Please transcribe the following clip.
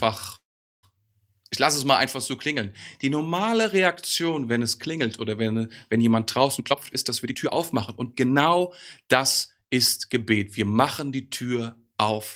einfach, ich lasse es mal einfach so klingeln. Die normale Reaktion, wenn es klingelt oder wenn, wenn jemand draußen klopft, ist, dass wir die Tür aufmachen. Und genau das ist Gebet. Wir machen die Tür auf.